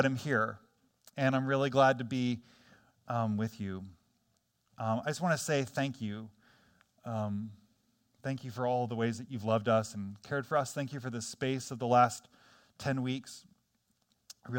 I'm here and I'm really glad to be um, with you. Um, I just want to say thank you. Um, thank you for all the ways that you've loved us and cared for us. Thank you for the space of the last 10 weeks. It